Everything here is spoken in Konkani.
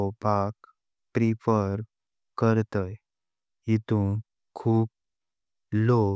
भोंवपाक प्रेफर करतै । येतून खुब लोक